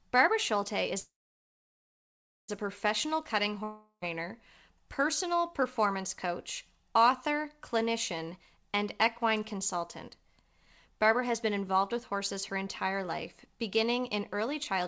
Barbara Schulte is a professional cutting trainer, personal performance coach, author, clinician, and equine consultant. Barbara has been involved with horses her entire life, beginning in early childhood